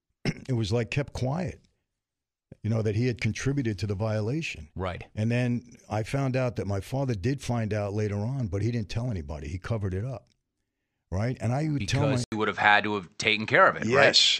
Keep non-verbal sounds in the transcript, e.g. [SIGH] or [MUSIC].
[CLEARS THROAT] it was like kept quiet you know, that he had contributed to the violation. Right. And then I found out that my father did find out later on, but he didn't tell anybody. He covered it up. Right. And I would because tell he would have had to have taken care of it. Yes.